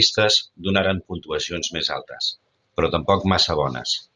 revistes donaren puntuacions més altes, però tampoc massa bones.